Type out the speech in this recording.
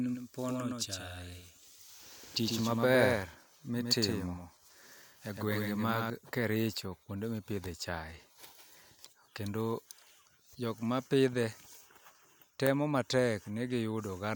pono chae, tich maber mitimo e gwenge mag Kericho kuonde mipidhe chae. Kendo jok ma pidhe temo matek ni giyudo oganda